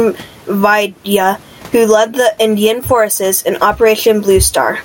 Vaidya, who led the Indian forces in Operation Blue Star.